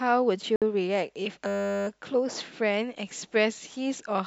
how would you relate if a close friend express his or